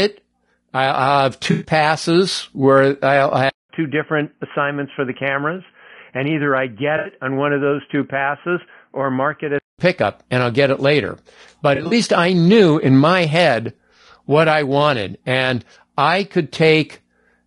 it I have two passes where I have two different assignments for the cameras, and either I get it on one of those two passes or mark it as a pickup and I'll get it later. But at least I knew in my head what I wanted, and I could take